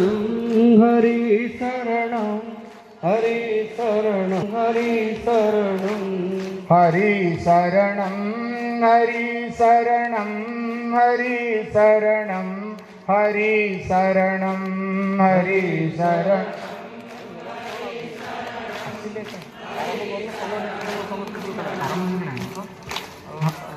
हरि शरणं हरि शरणं हरि शरणं हरि शरणं हरि शरणं हरि शरणं हरिशरणं